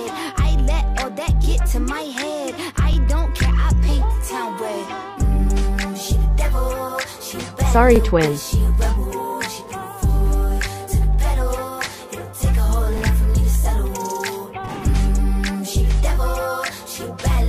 I let all that get to my head I don't care I paint the town red mm, Sorry twin